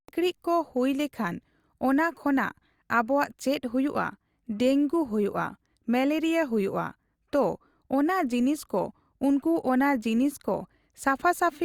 ᱥᱤᱠᱬᱤᱡ ᱠᱚ ᱦᱩᱭ ᱞᱮᱠᱷᱟᱱ ᱚᱱᱟ ᱠᱷᱚᱱᱟᱜ ᱟᱵᱚᱣᱟᱜ ᱪᱮᱫ ᱦᱩᱭᱩᱜᱼᱟ ᱰᱮᱝᱜᱩ ᱦᱩᱭᱩᱜᱼᱟ , ᱢᱮᱞᱮᱨᱤᱭᱟ ᱦᱩᱭᱩᱜᱼᱟ ᱛᱚ ᱚᱱᱟ ᱡᱤᱱᱤᱥ ᱠᱚ ᱩᱱᱠᱩ ᱚᱱᱟ ᱡᱤᱱᱤᱥ ᱠᱚ ᱥᱟᱯᱷᱟᱥᱟᱯᱷᱤ